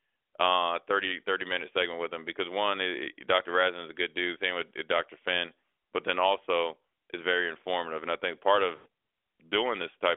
uh 30 30 minute segment with him because one it, Dr. Razin is a good dude, same with Dr. Finn, but then also is very informative, and I think part of doing this type